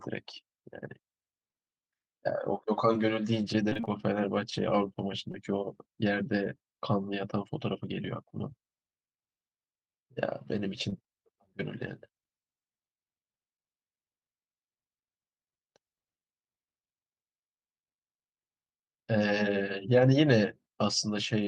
direkt. Yani o Gökhan Gönül deyince direkt o Fenerbahçe Avrupa maçındaki o yerde kanlı yatan fotoğrafı geliyor aklıma. Ya benim için gönül yani. Ee, yani yine aslında şey